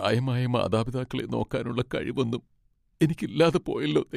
പ്രായമായ മാതാപിതാക്കളെ നോക്കാനുള്ള കഴിവൊന്നും എനിക്കില്ലാതെ പോയല്ലോ